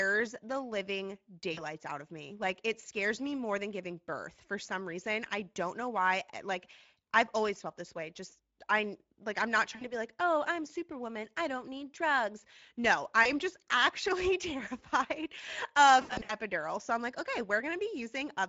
the living daylights out of me. Like it scares me more than giving birth for some reason. I don't know why. Like I've always felt this way. Just I like I'm not trying be like, "Oh, I'm superwoman. I don't need drugs." No, I'm just actually terrified of an epidural. So I'm like, "Okay, we're going to be using